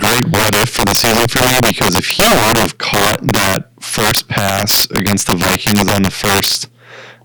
great what if for the season for me because if he would have caught that first pass against the Vikings on the first